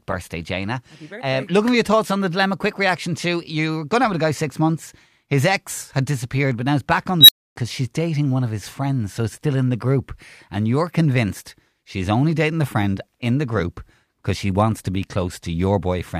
birthday, Jana. Um, looking for your thoughts on the dilemma. Quick reaction to you're going out with a guy six months. His ex had disappeared, but now he's back on because she's dating one of his friends, so still in the group. And you're convinced she's only dating the friend in the group because she wants to be close to your boyfriend,